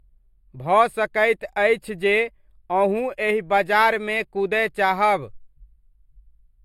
भऽ सकैत अछि जे अहूँ एहि बजारमे कूदय चाहब।